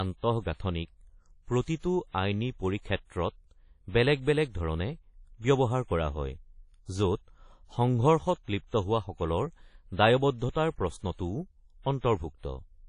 আন্তঃগাঁথনিক প্ৰতিটো আইনী পৰিক্ষেত্ৰত বেলেগ বেলেগ ধৰণে ব্যৱহাৰ কৰা হয়, য’ত সংঘৰ্ষত লিপ্ত হোৱাসকলোৰ দায়বদ্ধতাৰ প্ৰশ্নটোও অন্তৰ্ভুক্ত।